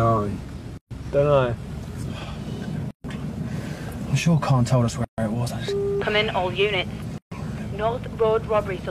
are we? Don't know. I'm sure Khan told us where it was. Just... Come in, all units. North Road robbery